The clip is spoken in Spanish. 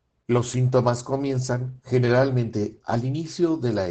Los síntomas comienzan generalmente al inicio de la